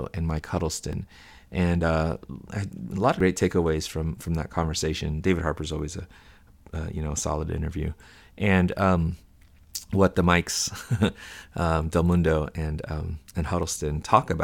and Mike Huddleston, and uh, a lot of great takeaways from from that conversation. David Harper's always a uh, you know a solid interview, and um, what the mics um, Del Mundo and um, and Huddleston talk